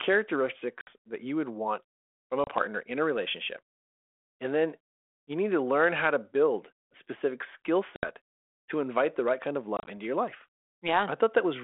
characteristics that you would want from a partner in a relationship, and then you need to learn how to build a specific skill set to invite the right kind of love into your life. Yeah, I thought that was